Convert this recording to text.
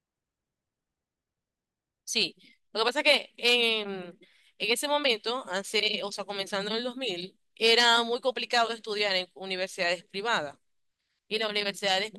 Sí, lo que pasa es que en, en ese momento, hace, o sea, comenzando en el 2000 era muy complicado estudiar en universidades privadas y las universidades